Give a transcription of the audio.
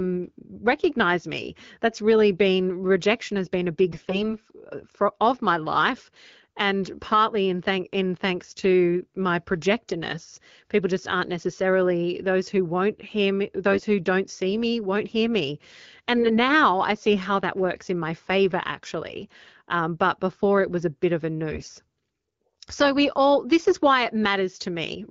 them recognize me. That's really been rejection has been a big theme for, of my life and partly in thank in thanks to my projectorness, people just aren't necessarily those who won't hear me, those who don't see me won't hear me, and now I see how that works in my favor actually. Um, but before it was a bit of a noose. So we all this is why it matters to me,